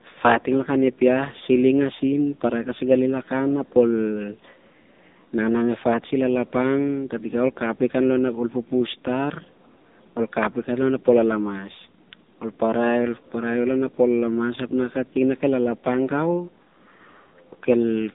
fat ting lakan ep iah ap ol parai kasai gali lakan ap ol nangnang ep fat na i lalapang ap katigau ol kapi kan- lon ap ol pupus tar apol kap- i- kanlon a polon lama ol parai lona polon lamas ap nah kating na i lalapang gau. kel